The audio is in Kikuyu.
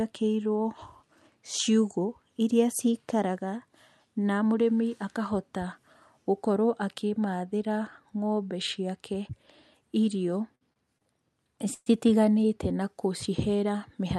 ciakĩirwo ciugũ, iria cikaraga na mũrĩmi akahota gũkorwo akĩmathĩra ng'ombe ciake irio citiganite na gũcihera